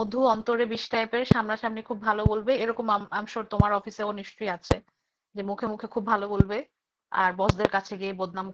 মধু অন্তরে বিষ টাইপের সামনাসামনি খুব ভালো বলবে এরকম আম শিওর তোমার অফিসেও নিশ্চয়ই আছে যে মুখে মুখে খুব ভালো বলবে আর বসদের কাছে গিয়ে বদনাম